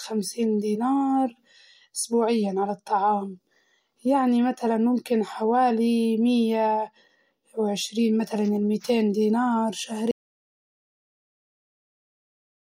لخمسين دينار أسبوعياً على الطعام، يعني متلاً ممكن حوالي مئة وعشرين متلاً لمئتين دينار شهرياً